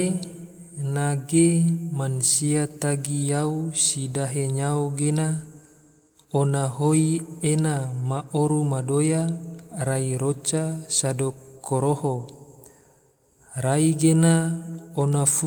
nage mansia tagi yau si dahe nyao gena, ona hoi ena ma oru ma doya, rai roca sado karoho, rai gena ona